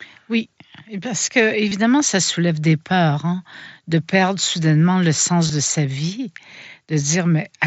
Oui, parce que évidemment, ça soulève des peurs hein, de perdre soudainement le sens de sa vie, de dire mais à